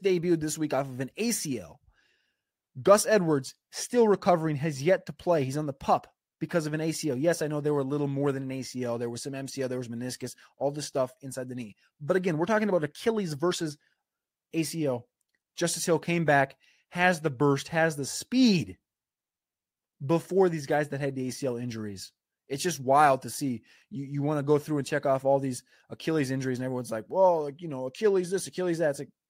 debuted this week off of an ACL. Gus Edwards, still recovering, has yet to play. He's on the pup because of an ACL. Yes, I know there were a little more than an ACL. There was some MCL, there was meniscus, all this stuff inside the knee. But again, we're talking about Achilles versus ACL. Justice Hill came back, has the burst, has the speed before these guys that had the ACL injuries. It's just wild to see. You you want to go through and check off all these Achilles injuries, and everyone's like, "Well, like, you know, Achilles this, Achilles that." It's like,